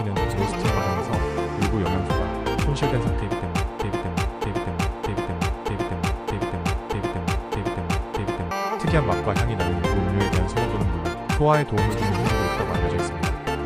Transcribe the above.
로스팅 과정에서 일부 영양소가 손실된 상태이기 때문에 특이한 맛과 향이 나는 일부 음료에 대한 선호도는 물론 소화에 도움을 주는 효과도 있다고 알려져 있습니다.